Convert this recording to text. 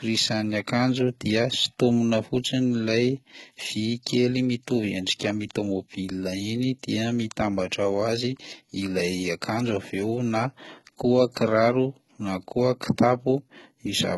hidikorisan'ny akanjo dia: sintomina fotsiny ilay vy kely mitovy endrika amy tomobila iny dia mitambatra ho azy ilay akanjo avy eo na koa kiraro na koa kitapo io